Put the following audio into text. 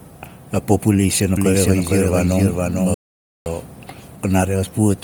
populeisan